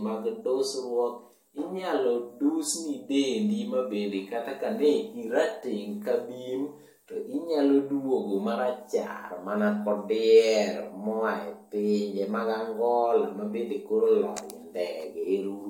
mag dusruok. Inyalo dusni dendi ma bende kata ka ne irateng' ka bim to inyalo duogo marachar mana kodiero moa e pinje mag Angola mabende koro olor e ndege, ero uru